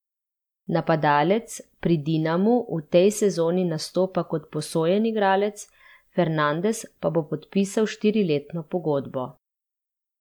Napadalec pri Dinamu v tej sezoni nastopa kot posojen igralec, Fernandes pa bo podpisal štiriletno pogodbo.